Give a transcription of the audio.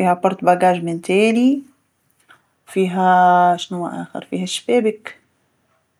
فيها صندوق الأمتعة من التالي، فيها شنوا آخر، فيها الشبابك،